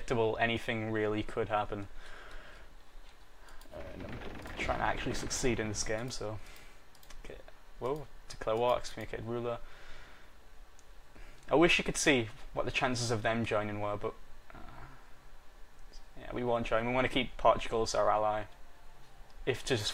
unpredictable, anything really could happen. And I'm trying to actually succeed in this game, so... Okay. Whoa, declare war, excommunicate ruler. I wish you could see what the chances of them joining were, but... Uh, yeah, we won't join. We want to keep Portugal as our ally. If to just